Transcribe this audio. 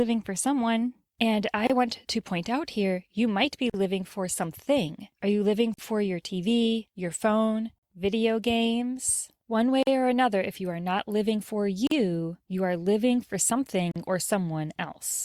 living for someone. And I want to point out here you might be living for something. Are you living for your TV, your phone, video games? One way or another, if you are not living for you, you are living for something or someone else.